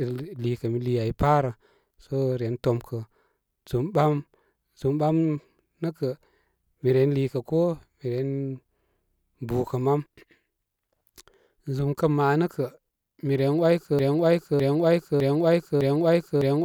liikə mi lii ay parə so ren tomkə, zum ɓam zum ɓam nə kə mi ren liikə koo, mi ren bukə mam zum kən maa nə kə miren waykə lii